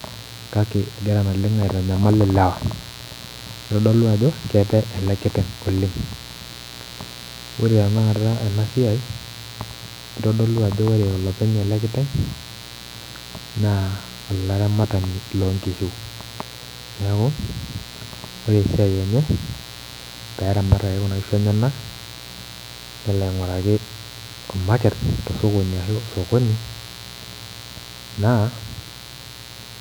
kake egira naleng aitanyamal ilewa. kitodolu ajo keep ele kiteng oleng. ore tenaata ena siai kitodolu ajo ore olopeny ele kiteng naa olaramatani loo nkishu. neeku ore esiai enye, pee eramat ake Kuna kishu enyanak. nelo ainguraki market tosokoni naa